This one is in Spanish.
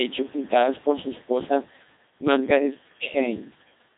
hecho pintadas por su esposa Margaret Keane.